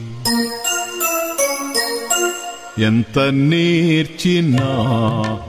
ఎంత నేర్చినా